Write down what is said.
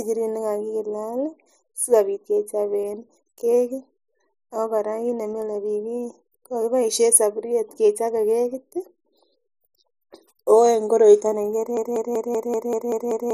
kosikiri nekakilal sikobit kechoben kekit ako kora kit nemile biik ih kokokiboisien soburiet kechobe kekit ih oh en koroniton nekikeren